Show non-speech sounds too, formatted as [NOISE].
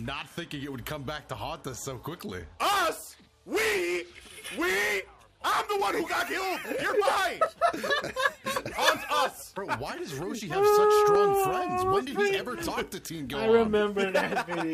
not thinking it would come back to haunt us so quickly. Us? We? We I'm the one who got killed. You're mine. On [LAUGHS] us. Bro, why does Roshi have such strong friends? When did he ever talk to Teen Go? I remember on? that [LAUGHS] video.